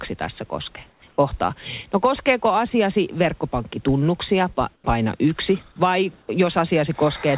tässä koskee, kohtaa. No koskeeko asiasi verkkopankkitunnuksia, pa, paina yksi. Vai jos asiasi koskee